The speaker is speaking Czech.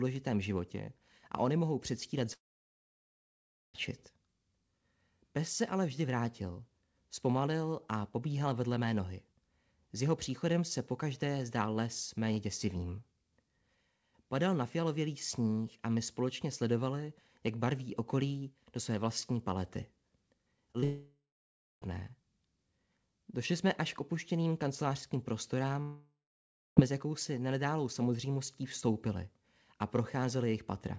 důležitém životě a oni mohou předstírat stačit. Pes se ale vždy vrátil, zpomalil a pobíhal vedle mé nohy. S jeho příchodem se pokaždé zdál les méně děsivým. Padal na fialovělý sníh a my společně sledovali, jak barví okolí do své vlastní palety. Lidi žádné. Došli jsme až k opuštěným kancelářským prostorám, jsme s jakousi nenedálou samozřejmostí vstoupili a procházeli jejich patra.